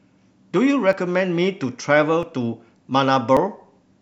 do you recommend me to travel to Malabo